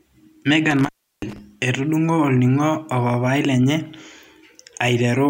Meghan etudungo olningo o papai lenye aiteru